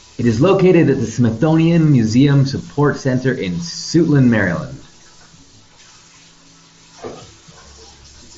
It is located at the Smithsonian Museum Support Center in Suitland, Maryland.